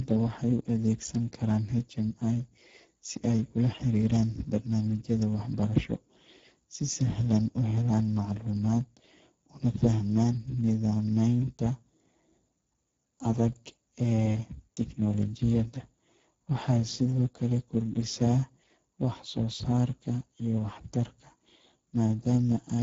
waxay u adeegsan karaan HMI si ay ula xiriiraan barnaamijyada waxbarasho, si sahlan u helaan macluumaad, una fahmaan nidaamaynta adag ee tiknoolajiyadda. Waxay sidoo kale kordhisaa wax-soo-saarka iyo waxtarka, maadaama ay